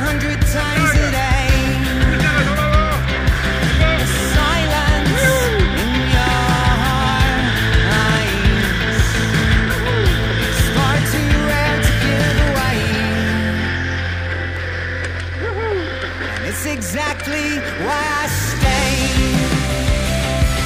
that's exactly why I